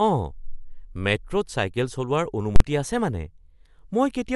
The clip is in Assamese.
অঁ! মেট্ৰ’ত চাইকেল চলোৱাৰ অনুমতি আছে মানে। মই কেতিয়াও